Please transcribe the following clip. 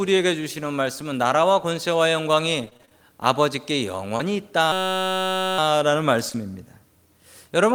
우리에게 주시는 말씀은 나라와 권세와 영광이 아버지께 영원히 있다라는 말씀입니다. 여러분